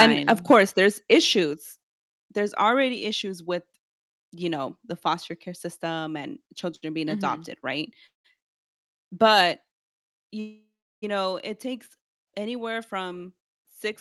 And of course, there's issues. There's already issues with, you know, the foster care system and children being mm-hmm. adopted, right? But, you know, it takes anywhere from six